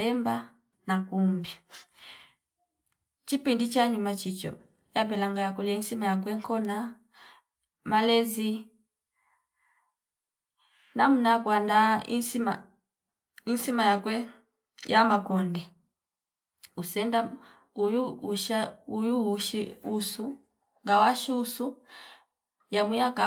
chilemba nakumbe chipindi cha nyuma chichyo yapelanga yakulie insima yakue nkona malezi namna ya kuanda insima msima yakwe ya makonde usenda uyu usha uyu ushi usu ngawa shi usu yamu yaka